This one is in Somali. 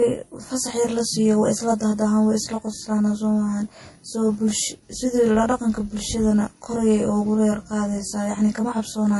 fasah yar lasiyo way isladadaxan, way islagoslan somaahan so sidhi ladaganka bulshada nah kor aya usoyargadeysa, yaacni kamacabsonayo